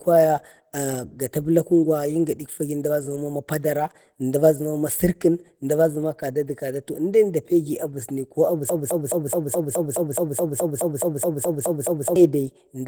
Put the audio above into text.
kwaya ah gataplakən gwa, gadik fagin be əmda aʒənama padara, əmda va ʒəma ma sərkəm, əmda va ʒə na ma kada də kada. to əmda apigi abəs yaye dai, əmda